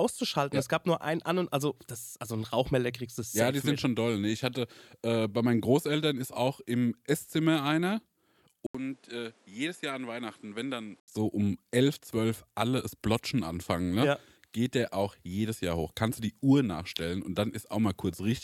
auszuschalten. Ja. Es gab nur ein An- und also das, also ein Rauchmelder kriegst du Ja, die sind mit. schon doll. Ne? Ich hatte äh, bei meinen Großeltern ist auch im Esszimmer einer und äh, jedes Jahr an Weihnachten, wenn dann so um 11, 12 alle es Blotschen anfangen, ne? ja. geht der auch jedes Jahr hoch. Kannst du die Uhr nachstellen und dann ist auch mal kurz richtig